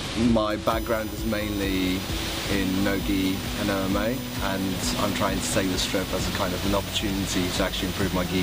My background is mainly in Nogi and MMA and I'm trying to take this trip as a kind of an opportunity to actually improve my gi